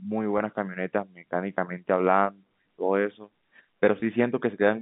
muy buenas camionetas mecánicamente hablando, todo eso, pero sí siento que se quedan